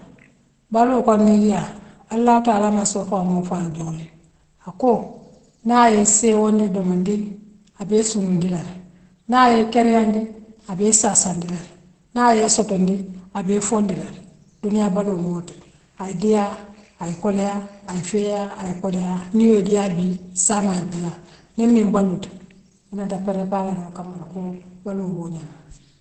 baluuw ko niiliyaa allah ta'alaa mansoo wo muŋ fo hadama diŋoo leti akoo naa'ayee seewondi doomandiŋ abee sumundilalee na'ayee keriandi abee sassandilale na'ayee sotondi abee fondilale duniyaa baluu lemu woo to ayee diyaa ayee koliyaa ayee feeyaa ayee koliyaa niŋ ibee diyaariŋ min'na saama abe koliyaala niŋ miŋ balooluta iňonta pareparee doroŋ ka moo la kuu baluwo be ňaama.